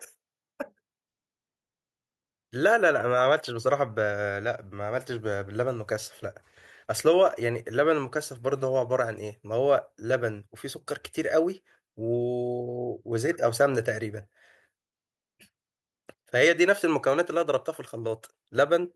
لا لا لا ما عملتش بصراحة ب... لا ما عملتش ب... باللبن مكثف لا اصل هو يعني اللبن المكثف برضه هو عبارة عن ايه ما هو لبن وفيه سكر كتير قوي و... وزيت او سمنة تقريبا فهي دي نفس المكونات اللي انا ضربتها في الخلاط لبن